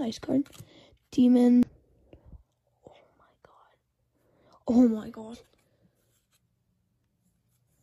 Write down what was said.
nice card. Demon. Oh my god. Oh my gosh.